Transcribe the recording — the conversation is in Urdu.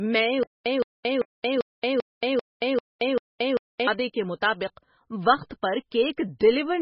میں وعدے کے مطابق وقت پر کیک ڈیلیور